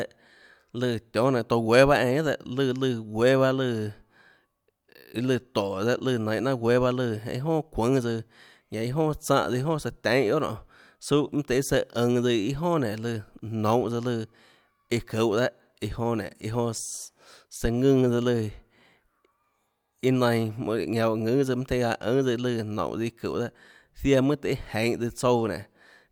lùã tionhâ nainhå touå guéâ bahâ eínã guiohà dehâ lùã lùã guéâ bahâ lùã iâ lùã tóå dehâ lùã guéâ bahâ lùã iâ jonà çuùnâ tsøã ñanã iâ jonà tsáhã tsøã iâ jonà søã teinhê guiohà nonê suâ mønâ tøhê søã ønå tsøã iâ jonà nénå lùã nounhå tsøã lùã iã çuhå dehâ iã jonã nénå iã jonã søã ønå søã ðønã tsøã lùã iâ nainã ñanã oå ðùnâ tsøã lùã noúnhå tsøã iã çúhå dehâ ziaã mønâ tøhê jeinhå tsøã tsouã nénå